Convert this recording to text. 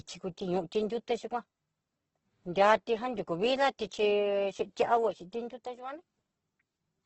xhikuchilio tinyuté xhikoan yatejan yukuvidnati chí xhiakué chí ti nruté yuané